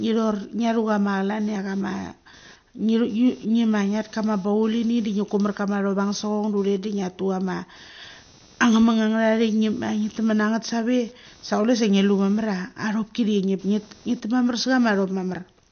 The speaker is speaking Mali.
ror ngthu chama ngath kama bauleni de nge komamarkama athop ansochon chule de ngiatu chama angnchia thik ngima uanget save sa kule sa ngelu mamarchia althpki de kienep temamar sa chama athop mamar.